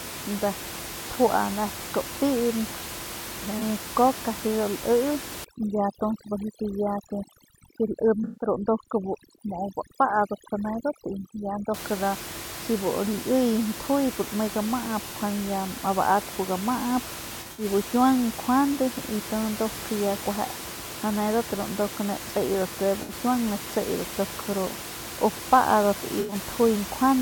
tjua nep skua piint te cocas bibiu lii bijiy tuns bijiy ke ya ke lindat ru nduk mu bapaadat nedat y ya nduk ya si bu ntjuy liy ntjuy si lame gamap baat bu gamap y bu kiuang njuande y ya nduk kueje anedat ru nduk ne tsedat de bu kiuang ne tsedat ru uk u padat y ntjuy njuande